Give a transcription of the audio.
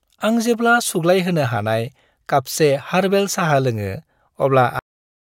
आं जेब्ला सुग्लायहोनो हानाय कापसे हारबेल साहा लोङो अब्ला